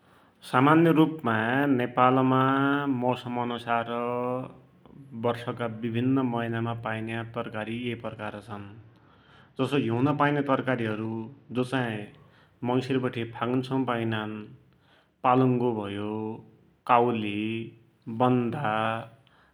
सामान्य रुपमा नेपालमा मौसम अनुसार वर्षका विभिन्न मैनमा पाइन्या तरकारी ये प्रकार छन्ः जसो हिउन पाइन्या तरकारीहरु जु चाही मङ्सीर बढे फागुनसम्म पाइनान्, पालुङ्गो भयो, काउली, बन्दा,